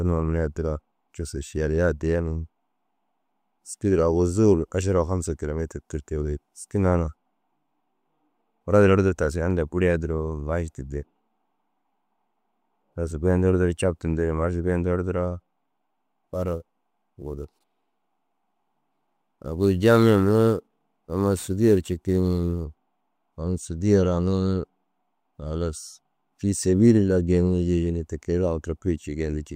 nuruu mere addira cussu ši yaliya addiya ni. Dîski duro aguzuu ru ašarau hamsa kîlometir tûrtugi. Dîski naana gura na erdoo tasiya hundaa bôriya duro maaši didin. Halas goyindu erdoore captindeere maaši goyindu erdiraa fara ru wudug. Agu jamiya mere amma sûudiye ru ciki ni aŋ sûudiye ru aŋ halas « fîisebiililaahi geeniriiyi » yi ni te ke ru aũ tira kûicii geeyindii